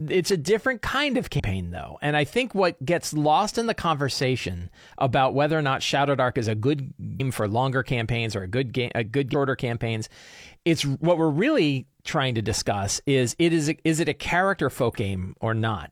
It's a different kind of campaign, though. And I think what gets lost in the conversation about whether or not Shadow Dark is a good game for longer campaigns or a good game a good shorter campaigns, it's what we're really trying to discuss is it is is it a character focused game or not?